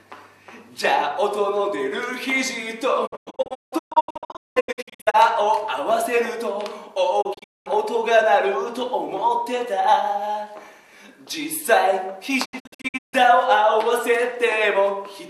じゃあ音の出る肘と音の出る膝を合わせると大きな音が鳴ると思ってた実際肘と膝を合わせても一